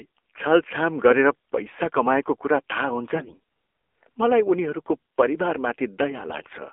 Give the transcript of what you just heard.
छलछाम गरेर पैसा कमाएको कुरा थाहा हुन्छ नि, मलाई उनीहरूको परिवारमाथि दया लाग्छ,